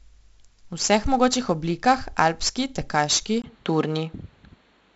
V vseh mogočih oblikah, alpski, tekaški, turni.